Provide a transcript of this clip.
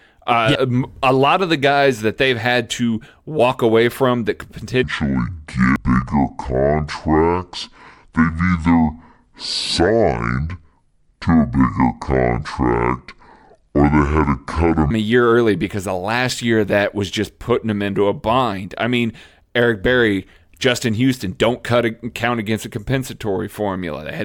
Uh, yeah. A lot of the guys that they've had to walk away from that could potentially get bigger contracts, they've either signed to a bigger contract or they had to cut him a year early because the last year that was just putting him into a bind. I mean, Eric Berry Justin Houston, don't cut a, count against a compensatory formula. They had